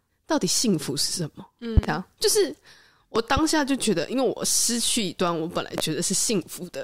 到底幸福是什么？嗯，这样就是我当下就觉得，因为我失去一段我本来觉得是幸福